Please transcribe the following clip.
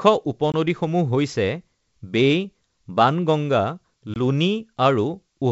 উপনদীসমূহ হৈছে বেই, বাণগংগা, লুনি আৰু